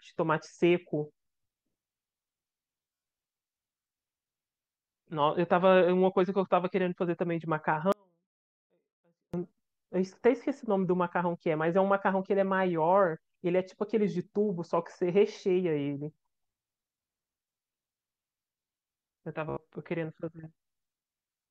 tomate seco. Não, eu tava, uma coisa que eu tava querendo fazer também de macarrão, eu, eu até esqueci o nome do macarrão que é, mas é um macarrão que ele é maior, ele é tipo aqueles de tubo, só que você recheia ele. Eu tava querendo fazer